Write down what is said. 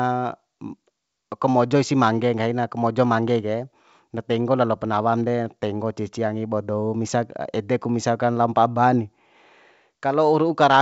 kamojo isis mangge nggahina kamojo mangge ke na tenggo lalo pa nawam de tenggo cici angi bo dou misa ede ku misa kan lao mpa'a ba ni kalo ru'u karawi